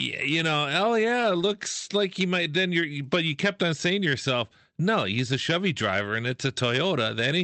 you know oh yeah looks like he might then you're but you kept on saying to yourself no, he's a Chevy driver and it's a Toyota. That ain't